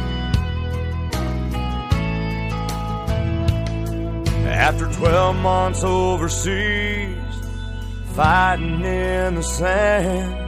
After 12 months overseas, fighting in the sand,